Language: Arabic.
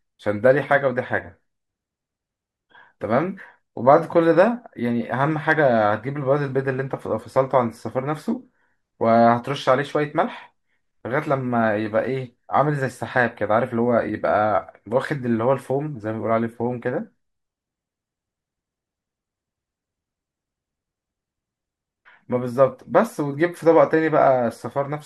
عشان ده ليه حاجه ودي حاجه تمام وبعد كل ده يعني اهم حاجه هتجيب البياض البيض اللي انت ف- فصلته عن الصفار نفسه وهترش عليه شويه ملح لغايه لما يبقى ايه عامل زي السحاب كده عارف اللي هو يبقى واخد اللي هو الفوم زي ما بيقولوا عليه فوم كده ما بالظبط بس وتجيب في طبق تاني بقى الصفار نفسه